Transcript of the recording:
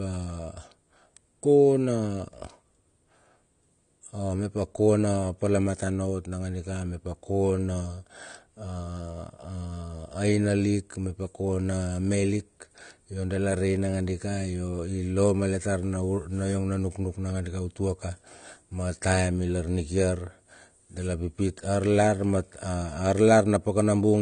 a kona mep a kona pala matana nangadi mep a kona a a a aina lik mep a kona me lik. Yo dala rei nangadika ilomalet tar na ur na iong na nuknuk nadika utuaka ma taem ilar nikiar dala pipit arlar, arlar na pakana bung